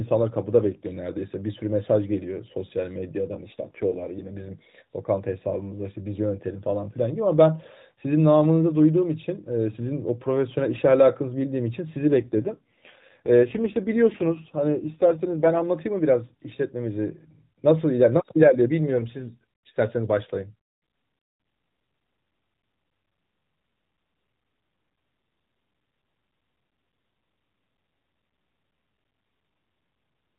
insanlar kapıda bekliyor neredeyse. Bir sürü mesaj geliyor sosyal medyadan işte atıyorlar yine bizim lokanta hesabımızda işte biz yönetelim falan filan gibi. Ama ben sizin namınızı duyduğum için e, sizin o profesyonel iş alakınızı bildiğim için sizi bekledim. E, şimdi işte biliyorsunuz hani isterseniz ben anlatayım mı biraz işletmemizi nasıl iler nasıl ilerliyor bilmiyorum siz isterseniz başlayın.